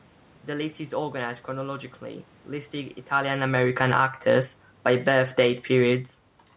The list is organized chronologically, listing Italian American actors by birth date periods.